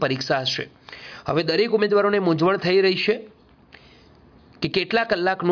પરીક્ષા હશે હવે દરેક ઉમેદવારોને મૂંઝવણ થઈ રહી છે કે કેટલા કલાકનું